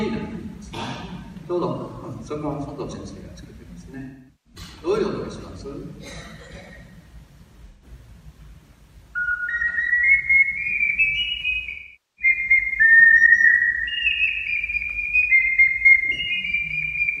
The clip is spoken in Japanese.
ーナがすどうぞそこは佐藤先生が作ってますねどういう音がします